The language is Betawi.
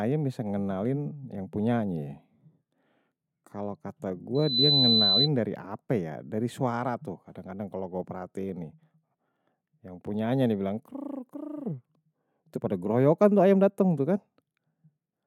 ayam bisa ngenalin yang punya-nya ya, kalau kata gue dia ngenalin dari apa ya, dari suara tuh kadang kadang kalau gue perhatiin nih. Yang punyanya dia bilang krrrr krrrr, itu pada groyokan tuh ayam datang tuh kan,